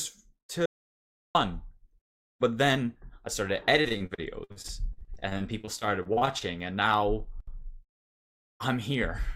just to fun. But then I started editing videos and people started watching and now I'm here.